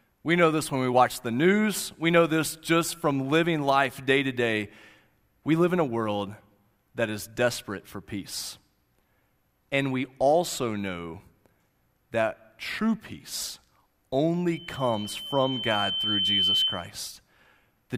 We know this when we watch the news. We know this just from living life day to day. We live in a world that is desperate for peace. And we also know that true peace only comes from God through Jesus Christ. The